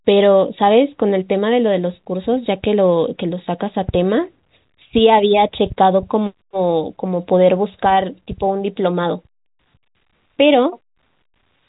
pero, ¿sabes? Con el tema de lo de los cursos, ya que lo, que lo sacas a tema, sí había checado como, como poder buscar tipo un diplomado, pero